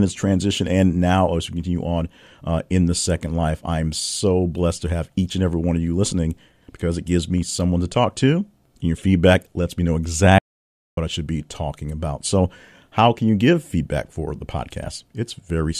its transition, and now as we continue on uh, in the second life. I'm so blessed to have each and every one of you listening because it gives me someone to talk to, and your feedback lets me know exactly what I should be talking about. So, how can you give feedback for the podcast? It's very